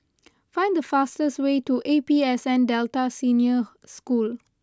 find the fastest way to A P S N Delta Senior School